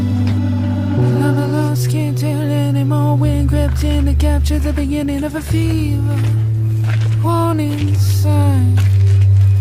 capture the beginning of a fever. Warning sign.